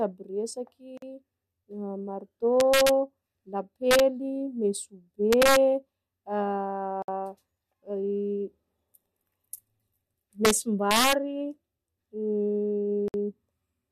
tsaboresaky, lohamarto, lapely, mesobe, mesom-bary,